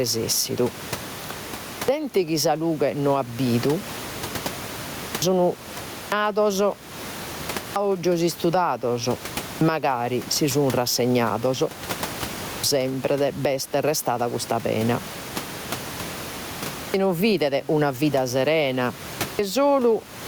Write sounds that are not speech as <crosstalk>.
resessidu. Zente chi sa lughe no an bidu ca <hesitation> nados a ojos istudados, magari si sian rassignados sempre b'est restada cussa pena. Chie non <unintelligible> una vida serena chie solu